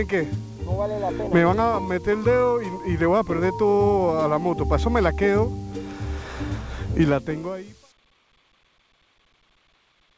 ¿qué? No vale la pena. Me van a meter el dedo y, y le voy a perder todo a la moto. Para eso me la quedo y la tengo ahí para pues, segunda